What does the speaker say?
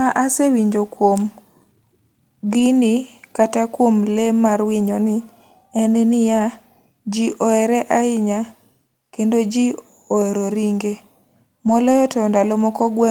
ma asewinjo kuom gini, kata kuom le mar winyo ni en niya ji ohere ahinya, kendo ji ohero ringe. Moloyo to ndalo moko